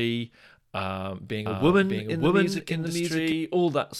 um, being a woman in the music industry, all that